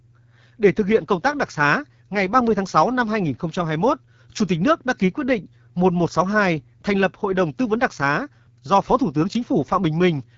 Để thực hiện công tác đặc xá, ngày 30 tháng 6 năm 2021, Chủ tịch nước đã ký quyết định 1162 thành lập Hội đồng Tư vấn Đặc xá do Phó Thủ tướng Chính phủ Phạm Bình Minh